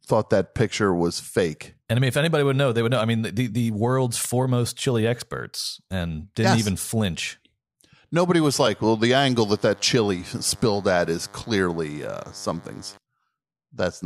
thought that picture was fake. And I mean, if anybody would know, they would know. I mean, the, the world's foremost chili experts and didn't Yes. even flinch. Nobody was like, well, the angle that that chili spilled at is clearly uh, something's. That's